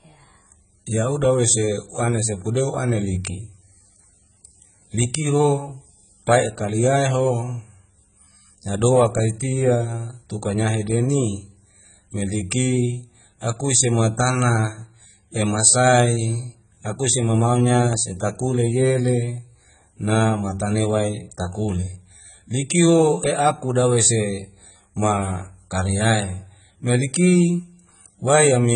Ya'uda wese wane sepu deu wa'ane liki liki ho pae'e kale yaiho nadoak kai tia tuka nyahedeni me liki akuse ma tana emasai akuse maumaunya setakule yele na matane takule liki o e aku dawese ma kariae me liki wai ya mi